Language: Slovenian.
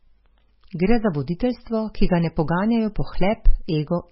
Gre za voditeljstvo, ki ga ne poganjajo pohlep, ego